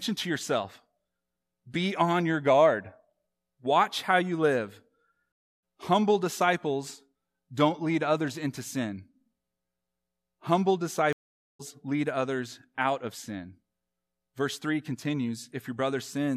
to yourself. Be on your guard. Watch how you live. Humble disciples don't lead others into sin. Humble disciples lead others out of sin. Verse 3 continues If your brother sins,